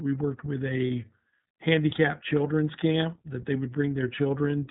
we worked with a handicapped children's camp that they would bring their children